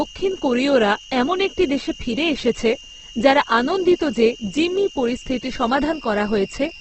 দক্ষিণ কোরীয়রা এমন একটি দেশে ফিরে এসেছে যারা আনন্দিত যে জিম্মি পরিস্থিতি সমাধান করা হয়েছে